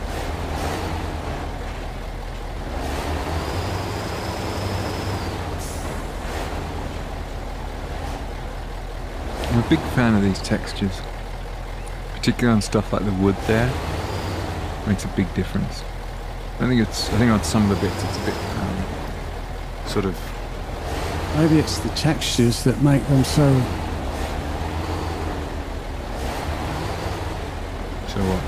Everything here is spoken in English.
big fan of these textures, particularly on stuff like the wood there. Makes a big difference. I think it's. I think on some of the bits, it's a bit um, sort of. Maybe it's the textures that make them so. So